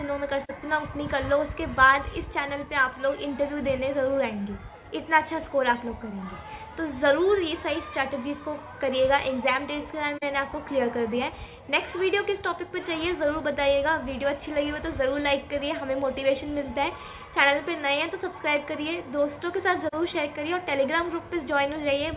दिनों में कर सकते हो ना उतनी कर लो उसके बाद इस चैनल पे आप लोग इंटरव्यू देने ज़रूर आएंगे इतना अच्छा स्कोर आप लोग करेंगे तो ज़रूर ये सही स्ट्रैटेजीज़ को करिएगा एग्जाम डेट्स के बारे मैंने आपको क्लियर कर दिया है नेक्स्ट वीडियो किस टॉपिक पर चाहिए ज़रूर बताइएगा वीडियो अच्छी लगी हो तो ज़रूर लाइक करिए हमें मोटिवेशन मिलता है चैनल पे नए हैं तो सब्सक्राइब करिए दोस्तों के साथ ज़रूर शेयर करिए और टेलीग्राम ग्रुप पर ज्वाइन हो जाइए